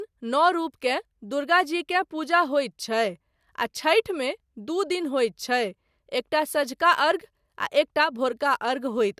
नओ रुपकेँ दुर्गाजीकेँ पूजा होइत छै आ छठिमे दू दिन होइत छै एकटा सँझका अर्घ्य आ एकटा भोरका अर्घ्य होइत